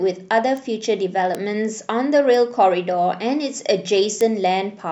with other future developments on the Rail Corridor and its adjacent land